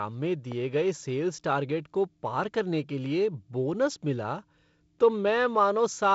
काम में दिये गए सेल्स टार्गेट को पार करने के लिए बोनस मिला तो मैं मानो